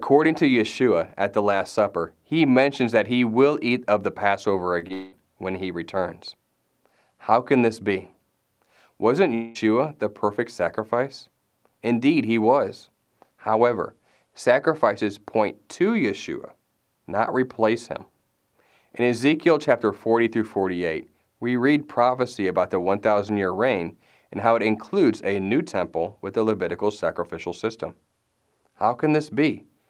According to Yeshua at the Last Supper, he mentions that he will eat of the Passover again when he returns. How can this be? Wasn't Yeshua the perfect sacrifice? Indeed, he was. However, Sacrifices point to Yeshua, not replace him. In Ezekiel chapter 40 through 48, we read prophecy about the 1,000 year reign and how it includes a new temple with the Levitical sacrificial system. How can this be?